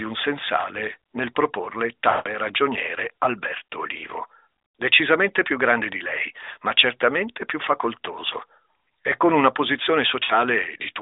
un sensale nel proporle tale ragioniere Alberto Olivo, decisamente più grande di lei, ma certamente più facoltoso, e con una posizione sociale di